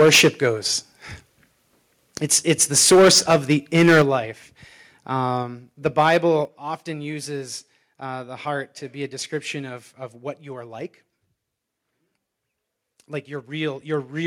worship goes. It's, it's the source of the inner life. Um, the Bible often uses uh, the heart to be a description of, of what you are like, like your real, your real